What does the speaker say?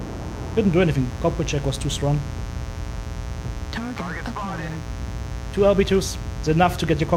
Couldn't do anything. Cockpit check was too strong. Target, Target spotted. Two LB2s. It's enough to get your